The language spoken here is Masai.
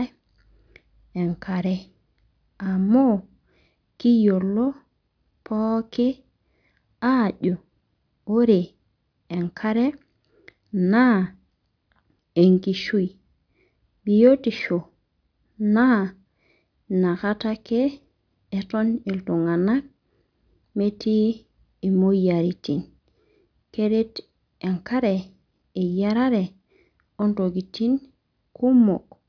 enkare amu kiyiolo pookin aajo ore enkare naa enkishui, biotisho naa ina kata ake eton iltung'anak metii imoyiaritin, keret enkare eyiarare oo ntoktin kumok